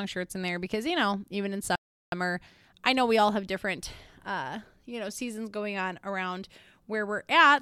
shirts in there because, you know, even in summer, I know we all have different, uh, you know, seasons going on around where we're at.